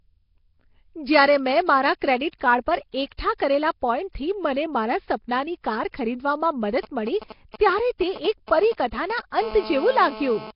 જ્યારે મેં મારા ક્રેડિટ કાર્ડ પર એકઠા કરેલા પોઈન્ટથી મને મારા સપનાની કાર ખરીદવામાં મદદ મળી ત્યારે તે એક પરીકથાના અંત જેવું લાગ્યું.